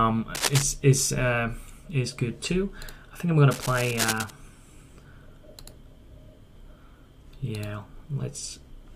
Um, is is uh, is good too. I think I'm gonna play. Uh, yeah, let's.